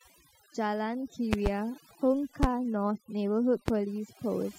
Jalan Keria Hong Kah North Neighbourhood Police Post